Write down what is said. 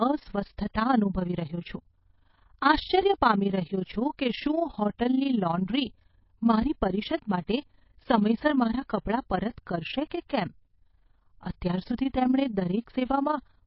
અસ્વસ્થતા અનુભવી રહ્યો છું, આશ્ચર્ય પામી રહ્યો છું કે શું હોટલની લોન્ડ્રી મારી પરિષદ માટે સમયસર મારા કપડાં પરત કરશે કે કેમ. અત્યાર સુધી તેમણે દરેક સેવામાં